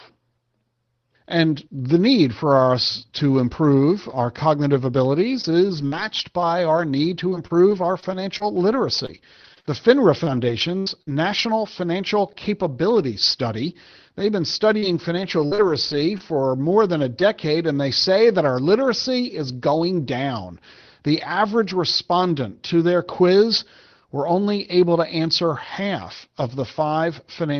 And the need for us to improve our cognitive abilities is matched by our need to improve our financial literacy. The FINRA Foundation's National Financial Capability Study. They've been studying financial literacy for more than a decade, and they say that our literacy is going down. The average respondent to their quiz were only able to answer half of the five financial